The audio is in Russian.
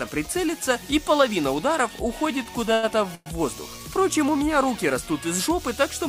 прицелиться, и половина ударов уходит куда-то в воздух. Впрочем, у меня руки растут из жопы, так что